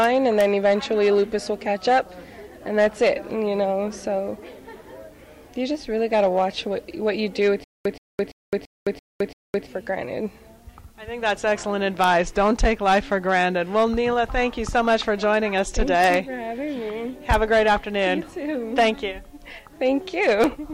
fine, and then eventually lupus will catch up, and that's it, you know. So you just really got to watch what, what you do with for granted. I think that's excellent advice. Don't take life for granted. Well, Neela, thank you so much for joining us today. Thank you for having me. Have a great afternoon. You too. Thank you. Thank you.